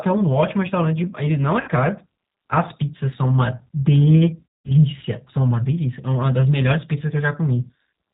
é um ótimo restaurante. de- Ele não é caro. As pizzas são uma delícia. São uma delícia. É Uma das melhores pizzas que eu já comi.